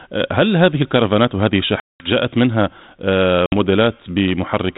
هل هذه الكرفانات وهذه الشاحنات جاءت منها آه، موديلات بمحركات